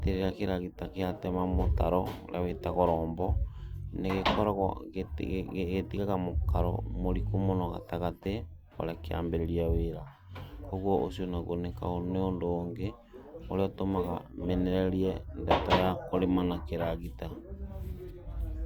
rĩrĩa kĩragita gĩatema mũtaro ũrĩa wĩtagwo rombo nĩgĩkoragwo gĩtigaga mũkaro mũriku mũno gatagati barĩa kĩambĩrĩria wĩra ũguo ũcio naguo nĩ ũndũ ũngĩ ũrĩa ũtũmaga menererie ndeto ya kũrĩma na kĩragita.